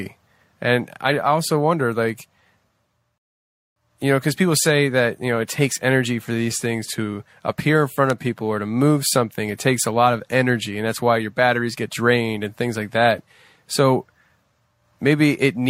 and i also wonder like you know because people say that you know it takes energy for these things to appear in front of people or to move something it takes a lot of energy and that's why your batteries get drained and things like that so maybe it